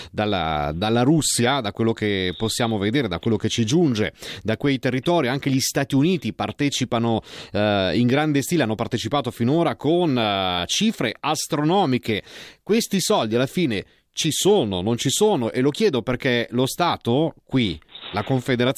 dalla, dalla Russia, da quello che possiamo vedere, da quello che ci giunge da quei territori, anche gli Stati Uniti partecipano eh, in grande stile, hanno partecipato finora con eh, cifre astronomiche. Questi soldi alla fine ci sono, non ci sono e lo chiedo perché lo Stato qui, la Confederazione,